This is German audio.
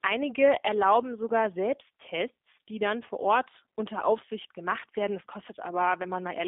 Einige erlauben sogar Selbsttests, die dann vor Ort unter Aufsicht gemacht werden. Das kostet aber, wenn man mal ehrlich